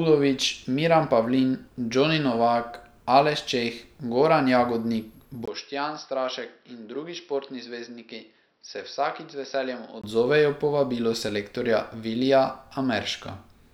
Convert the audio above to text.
Udovič, Miran Pavlin, Džoni Novak, Aleš Čeh, Goran Jagodnik, Boštjan Strašek in drugi športni zvezdniki se vsakič z veseljem odzovejo povabilu selektorja Vilija Amerška.